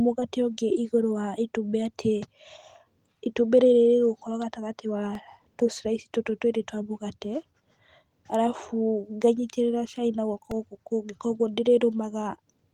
mũgate ũngĩ igũrũ wa itumbĩ, atĩ itumbĩ rĩrĩ rĩgũkorwo gatagatĩ wa tũ slice tũtũ twĩrĩ twa mũgate, arabu nganyitĩrĩra cai na gwoko gũkũ kũngĩ , kũgwo ndĩrĩrũmaga